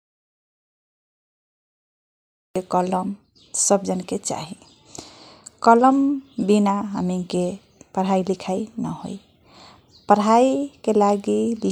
सब जाना के चाही कमल बीन हमीके पढ़ाई लिखाई नहोई । पढ़ाई के लागि